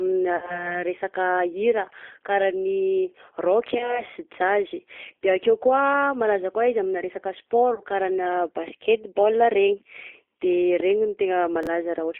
amigna resaka hira karaha ny rock sy jazz, de akeo koa malaza koa izy amigna resaka sport karaha na basket ball regny de regny tegna malaza raha ohatra